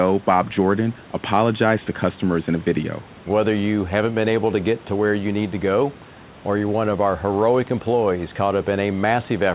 Bob Jordan, apologized to customers in a video. Whether you haven't been able to get to where you need to go, or you're one of our heroic employees caught up in a massive